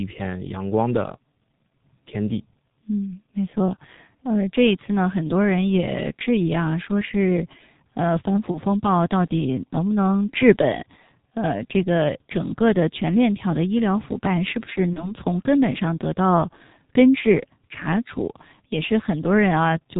片阳光的天地。嗯，没错。呃，这一次呢，很多人也质疑啊，说是呃反腐风暴到底能不能治本？呃，这个整个的全链条的医疗腐败是不是能从根本上得到？根治查处也是很多人啊，就